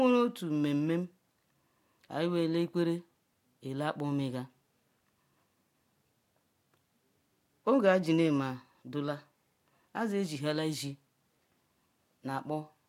Oweru otu nmime ayi bu ele Ikwerre ele-Akpornmega, oge ajinemeha dulu azizihala izi nu Apkor